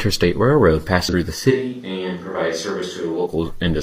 Interstate Railroad passes through the city and provides service to local